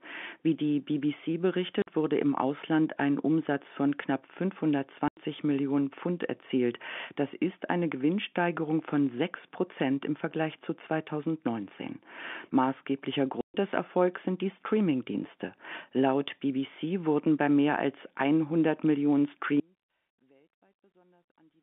Wie die BBC berichtet, wurde im Ausland ein Umsatz von knapp 520 Millionen Pfund erzielt. Das ist eine Gewinnsteigerung von 6 Prozent im Vergleich zu 2019. Maßgeblicher Grund des Erfolgs sind die Streaming-Dienste. Laut BBC wurden bei mehr als 100 Millionen Streams